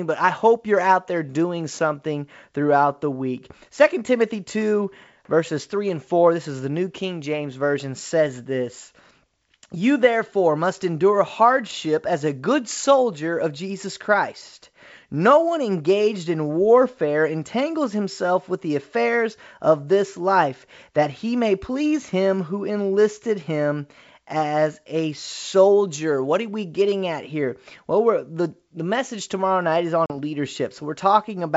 but I hope you're out there doing something throughout the week. Second Timothy 2, verses 3 and 4, this is the New King James Version, says this. You therefore must endure hardship as a good soldier of Jesus Christ. No one engaged in warfare entangles himself with the affairs of this life, that he may please him who enlisted him as a soldier. What are we getting at here? Well, the, the message tomorrow night is on leadership. So we're talking